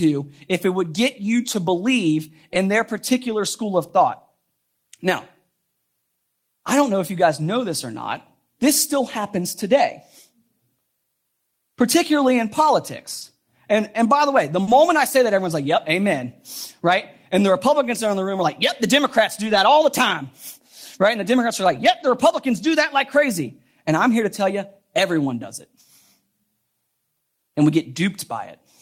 to, if it would get you to believe in their particular school of thought. Now, I don't know if you guys know this or not, this still happens today, particularly in politics. And, and by the way, the moment I say that, everyone's like, yep, amen, right? And the Republicans are in the room are like, yep, the Democrats do that all the time, right? And the Democrats are like, yep, the Republicans do that like crazy. And I'm here to tell you, everyone does it. And we get duped by it